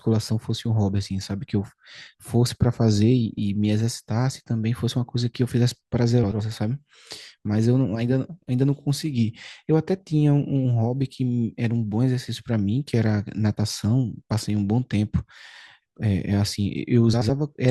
musculação fosse um hobby, assim, sabe? Que eu fosse pra fazer e, e me exercitasse e também fosse uma coisa que eu fizesse prazerosa, sabe? mas eu não- ainda, ainda não consegui. Eu até tinha um, um hobby que era um bom exercício para mim, que era natação. Passei um bom tempo. É, é assim, eu usava, era